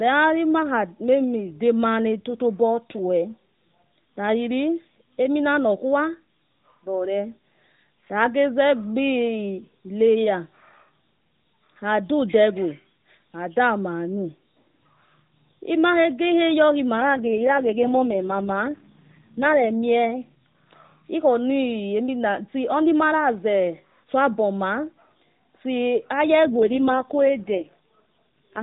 Rarimakhamemi demanetobor tuuo rariri eminanokuwa rore rageze gbi layer adudewe adamanu ima khegeyor iragegi emomemania nare mie ikhoni emina sti oni maraze stuo abo mar sti ayewerimakuw de